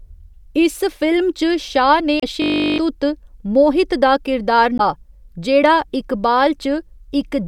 इस फिल्म च शाह ने नशे धुत मोहित दा किरदार हा, जेह्‌‌ड़ा इकबाल च इक